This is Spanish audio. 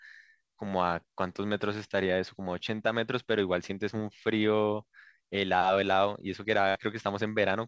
como a cuántos metros estaría eso, como 80 metros, pero igual sientes un frío helado, helado, y eso que era, creo que estamos en verano